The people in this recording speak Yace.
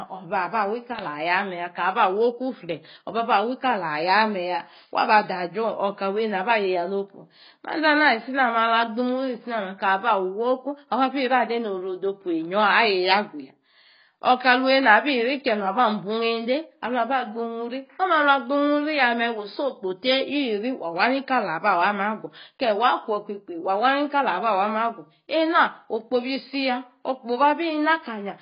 obaba- winkala- ayameya, awo̱ kalue nabayeya nopu. Manzi ana alisiname alagbimuri isiname kaba-woku, o̱babi iri agu ade no-oru odopu enyi- or aguya. awor kalue na biri kie nua ba bung yende alua ba gbumuri, omu alua- gbumuriyame, wu sokpo te iri awinka laba wame agu; ke wa kwo kpikpi wa wankala ba wame agu ena okpo besiya, okpo abinakanya.